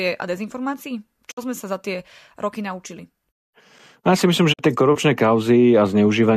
a dezinformácií? Čo sme sa za tie roky naučili? No, ja si myslím, že tie korupčné kauzy a zneužívanie